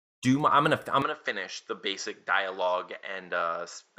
do my, I'm gonna I'm gonna finish the basic dialogue and uh, sound